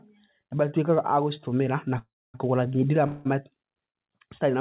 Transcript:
nĩmatwĩkaga agũcitũmĩra na kũgũra ngĩnya indo ĩrĩa mat citarĩ na